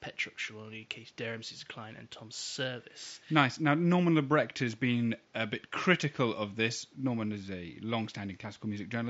Petroc Trelawny, Kate Derham, Susan Klein, and Tom Service. Nice. Now, Norman Lebrecht has been a bit critical of this. Norman is a long standing classical music journalist,